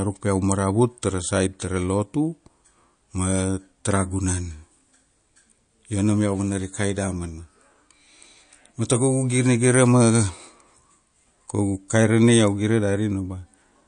ruk pi iau maravut tara sait tara lotu ma tara gunan. Io nam iau vanarikai damana, ma takaugu ginigira ma kaugu kakairanai iau gire darina ba